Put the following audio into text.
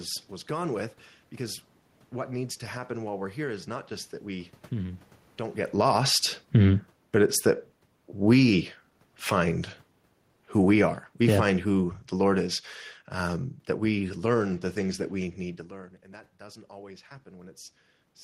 was was gone with because what needs to happen while we're here is not just that we mm-hmm. don't get lost mm-hmm. but it's that we find who we are we yeah. find who the lord is um, that we learn the things that we need to learn and that doesn't always happen when it's